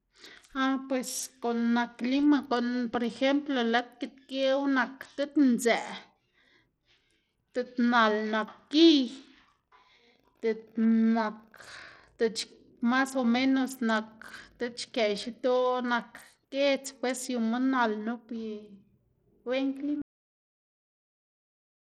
Ah pues guꞌn nak clima, guꞌn por ejemplo lad git geꞌw nak diꞌt ndzë diꞌt nal nak giy diꞌt nak diꞌt mas o menos nak diꞌt xkëꞌ xidoꞌ nak giedz pues yuma nal nup y wen clima